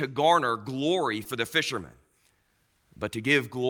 to garner glory for the fishermen, but to give